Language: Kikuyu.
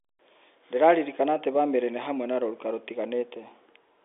Ndĩraririkana atĩ bamĩrĩ nĩ hamwe na rũruka rũtiganĩte.